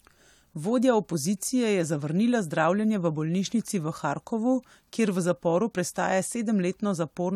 Vodja opozicije je zavrnila zdravljenje v bolnišnici v Harkovu, kjer v zaporu prestaja sedemletno zaporno